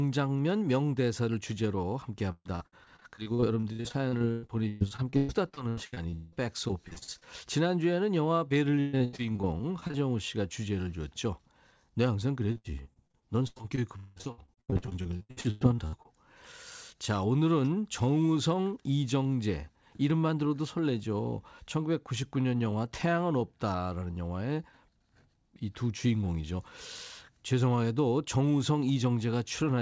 명장면, 명대사를 주제로 함께 합니다. 그리고 여러분들이 사연을 보내주셔서 함께 수다 떠는 시간이죠. 백스 오피스. 지난주에는 영화 베를린의 주인공 하정우 씨가 주제를 줬죠. 내 항상 그랬지. 넌 성격이 급해서 결정적일 때 실수한다고. 자, 오늘은 정우성, 이정재, 이름만 들어도 설레죠. 1999년 영화 태양은 없다라는 영화의 이 두 주인공이죠. 죄송하게도 정우성, 이정재가 출연하지